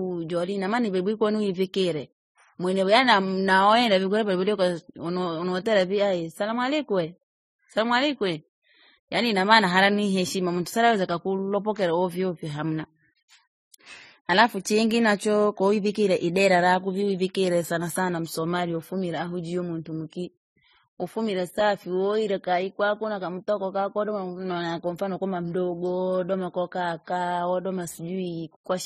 joli! Inamaana ibaibui konuivikire, mwenevyo yani naa- nawayenda vi kura uka- si wono wonotera vii ayi salamwaliko? Wee, salamwalika? Wee, yaani inamaana hara ni heshima muntu saraweza kakulu lopokera hovyo hovyo hamuna. Alafu chingi nochoo kowivikire idera rakuvivi vikire sanasana msomali wafumire ahu jiyo muntu muki, wafumire safi wowire kayi kwaku nakamtako kaku wodoma nonano kwamfano koma mamdogoo! Wadoma kwa kaka, wodoma sijui kwa